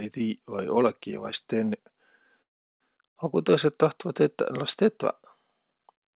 ei tiiq vai olõki-i vaest tennüq. A ku tõõsõq tahtvaq tetäq, las tetäq,